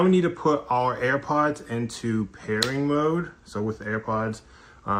we need to put our AirPods into pairing mode. So with AirPods,